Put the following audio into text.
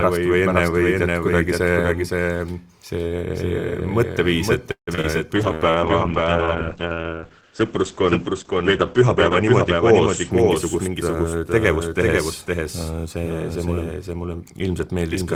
või pärast või enne või tead, kuidagi see, see mõtteviis, et, et pühapäeva äh, sõpruskond veedab pühapäeva niimoodi koos mingisugust äh, tegevust tehes äh,, see, see mulle ilmselt meeldis ka